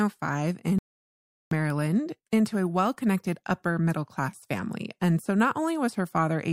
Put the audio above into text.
1905 in Maryland, into a well connected upper middle class family. And so, not only was her father,